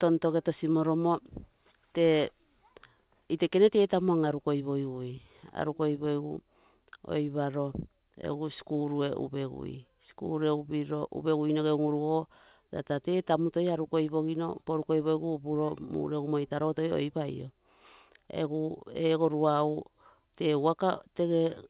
tontoge tosimoromo itekene tee tamuu an arukoi pogigui, anui koi pogigu oiparoo egu skul ee upegui, skul ee upeguinogo uru uruguogo tata tee tamu toi anikoi pogino upuro mureupu moi taroo toi oipai oo. Egu ego luau tee woka tege